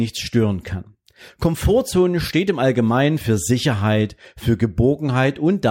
nichts stören kann. Komfortzone steht im Allgemeinen für Sicherheit, für Gebogenheit und